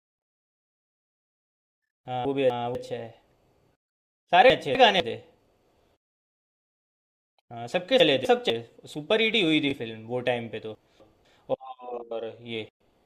हाँ वो भी अच्छा है सारे गाने अच्छे थे हाँ सबके सब चले थे सुपर हिट ही हुई थी फिल्म वो टाइम पे तो और ये